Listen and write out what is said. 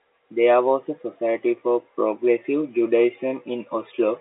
There was a Society for Progressive Judaism in Oslo,